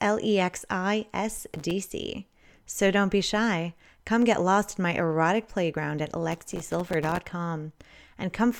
L E X I S D C. So don't be shy. Come get lost in my erotic playground at lexisilver.com. And come